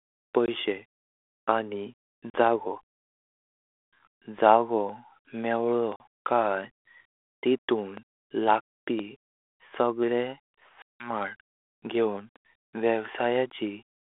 पैसे आनी जागो। जागो मेवलो काई तितून लागपी सगळे सामान घेऊन व्यवसायची